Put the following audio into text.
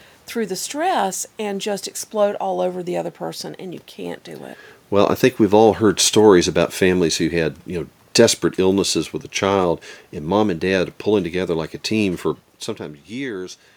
through the stress and just explode all over the other person, and you can't do it. Well, I think we've all heard stories about families who had you know desperate illnesses with a child, and mom and dad pulling together like a team for sometimes years.